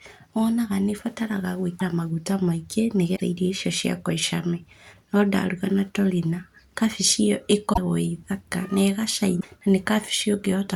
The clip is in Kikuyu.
wonaga nĩbataraga gwĩkĩra maguta maingĩ nĩ getha irio icio ciakwa icame. No ndaruga na Torina, kabici ĩyo ĩkoragwo ĩ thaka na ĩgacaina. Ni kabici ũngĩhota